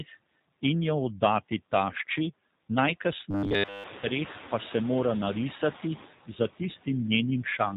in jo oddati tašči, najkasneje ob treh pa se mora narisati za tistim njenim